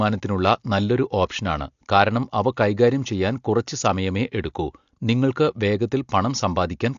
വരുമാനത്തിനുള്ള നല്ലൊരു ഓപ്ഷനാണ്, കാരണം അവ കൈകാര്യം ചെയ്യാൻ കുറച്ച് സമയമേ എടുക്കൂ, നിങ്ങൾക്ക് വേഗത്തിൽ പണം സമ്പാദിക്കാൻ